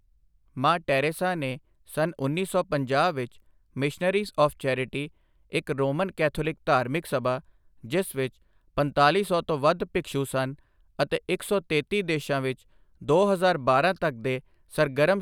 ਮਾਂ ਟੈਰੇਸਾ ਨੇ ਸੰਨਉੱਨੀ ਸੌ ਪੰਜਾਹ ਵਿੱਚ ਮਿਸ਼ਨਰੀਜ਼ ਆਫ਼ ਚੈਰਿਟੀ, ਇੱਕ ਰੋਮਨ ਕੈਥੋਲਿਕ ਧਾਰਮਿਕ ਸਭਾ ਜਿਸ ਵਿੱਚ ਪੰਤਾਲੀ ਸੌ ਤੋਂ ਵੱਧ ਭਿਖਸ਼ੂ ਸਨ ਅਤੇ ਇੱਕ ਸੌ ਤੇਤੀ ਦੇਸ਼ਾਂ ਵਿੱਚ ਦੋ ਹਜ਼ਾਰ ਬਾਰਾਂ ਤੱਕ ਦੇ ਸਰਗਰਮ